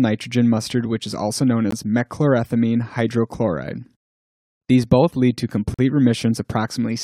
nitrogen mustard, which is also known as mechlorethamine hydrochloride. These both lead to complete remissions approximately